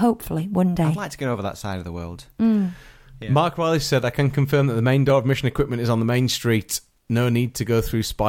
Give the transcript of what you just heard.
hopefully one day. I'd like to get over that side of the world. Mm. Yeah. Mark Riley said, I can confirm that the main door of mission equipment is on the main street no need to go through